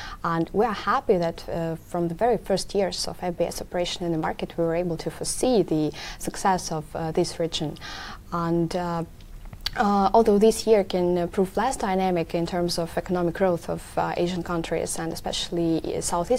and we are happy that uh, from the very first years of FBS operation in the market, we were able to foresee the success of uh, this region, and uh, uh, although this year can prove less dynamic in terms of economic growth of uh, Asian countries and especially uh, Southeastern